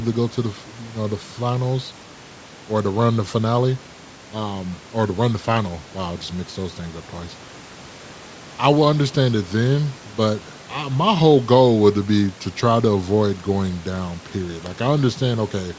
able to go to the, you know, the finals, or to run the finale, um, or to run the final. Wow, I just mixed those things up twice. I will understand it then, but I, my whole goal would be to try to avoid going down. Period. Like I understand. Okay,